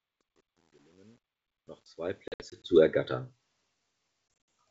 ist es ihm gelungen, noch zwei Plätze zu ergattern.